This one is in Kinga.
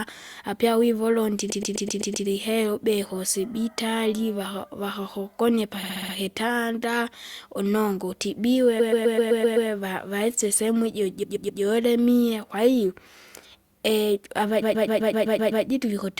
Apyawiva ulondile ihera, ubea kusibitari vaka vakakugonie pakitanda, unongi utibiwe, va- vaise isemu ijo jolemie. Kwahiyo, avajitu